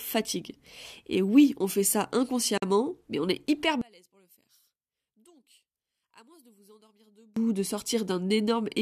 fatigue. Et oui, on fait ça inconsciemment, mais on est hyper balèze pour le faire. Donc, à moins de vous endormir debout, de sortir d'un énorme